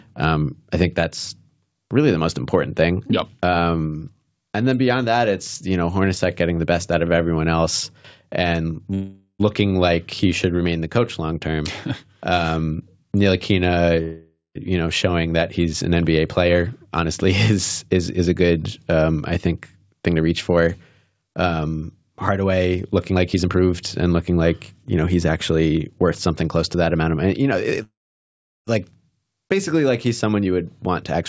Um, I think that's really the most important thing. Yep. Um, and then beyond that, it's you know Hornacek getting the best out of everyone else and looking like he should remain the coach long term. um, Ntilikina, you know, showing that he's an NBA player. Honestly, is is is a good um, I think thing to reach for. Um, Hardaway looking like he's improved and looking like you know he's actually worth something close to that amount of money. You know, it, like basically like he's someone you would want to actually